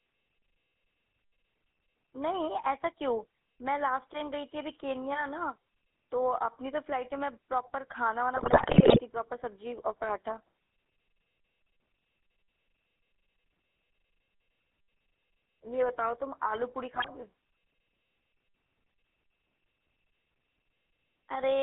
नहीं ऐसा क्यों मैं लास्ट टाइम गई थी अभी केन्या ना तो अपनी तो फ्लाइट में मैं प्रॉपर खाना वाना बना के ले गई थी प्रॉपर सब्जी और पराठा ये बताओ तुम आलू पूरी खाओगे अरे